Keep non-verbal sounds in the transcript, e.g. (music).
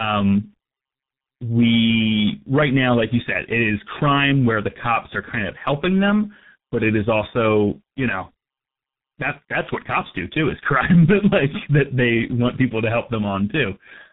Um, we right now like you said it is crime where the cops are kind of helping them but it is also you know that that's what cops do too is (laughs) crime that like that they want people to help them on too